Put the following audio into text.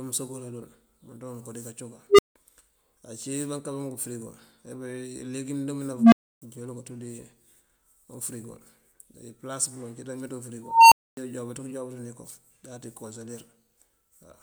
mëësobela udonk dikacoka. Ací baankámbunk fëërigo, ayime ileegum dëëmb ná jáanon këëţuyëlërël dí ufëërigo. Dí pëlas pëloŋ dí bameenţu fëërigo, dëënjowabëţin këëjowabëţin iko; jáaţ ikoongëlir waw.